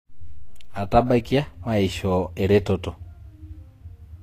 Atabaikia maishoo ereteto